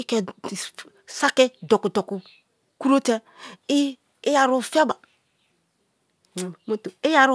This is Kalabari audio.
ke saki doku-duku kuro te i ara feba i ke saki doku-doku i motor feba ike saki doku-doku kuro te i aru